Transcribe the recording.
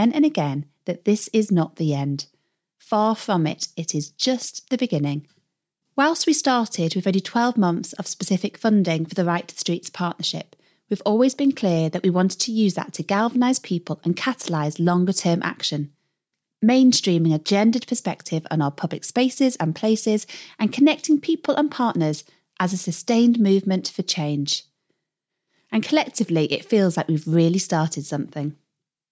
and again that this is not the end. Far from it, it is just the beginning. Whilst we started with only 12 months of specific funding for the Right to the Streets partnership, We've always been clear that we wanted to use that to galvanise people and catalyse longer term action, mainstreaming a gendered perspective on our public spaces and places and connecting people and partners as a sustained movement for change. And collectively, it feels like we've really started something.